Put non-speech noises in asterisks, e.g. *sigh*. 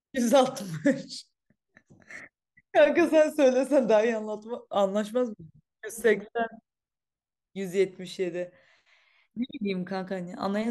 160. *laughs* Kanka sen söylesen daha iyi anlatma, anlaşmaz mı? 180, 177. Ne bileyim kanka hani